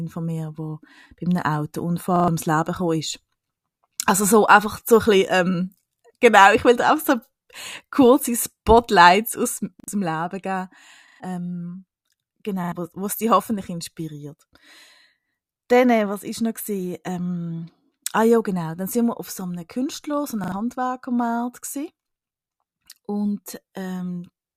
von mir, die bei einem Autounfall ums Leben gekommen ist. Also so einfach so ein bisschen, ähm, genau, ich will einfach so kurze Spotlights aus, aus dem Leben geben ähm, genau, was, was die hoffentlich inspiriert. Dann, äh, was ist noch gewesen? Ähm, ah ja, genau, dann sind wir auf so einem Künstler, so einem Handwerkermarkt gewesen. und ähm,